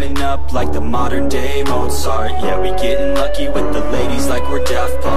up like the modern day Mozart Yeah, we getting lucky with the ladies like we're Daft